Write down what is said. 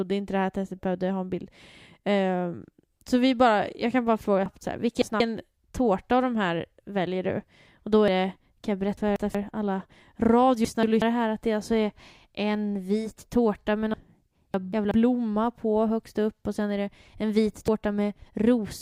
inte det här testet behövde ha en bild. Uh, så vi bara, jag kan bara fråga snabbt så här, vilken tårta av de här väljer du? Och då är det, kan jag berätta för alla radiolyssnare här, att det alltså är en vit tårta med jävla blomma på högst upp och sen är det en vit tårta med rosor